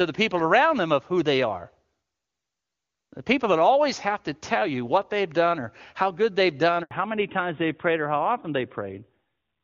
to the people around them of who they are. The people that always have to tell you what they've done or how good they've done how many times they've prayed or how often they prayed